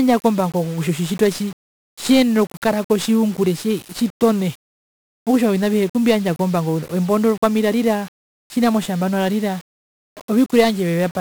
meyandja kombango kutja otjitjitwa tji tjiungure tjitone okutja ovina avihe okumbiyandja kombango embo ndo kwami rarira tjina tjimotja nambano arira ovikuria vyandje vyopeyapa